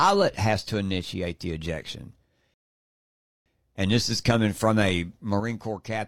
pilot has to initiate the ejection. And this is coming from a Marine Corps captain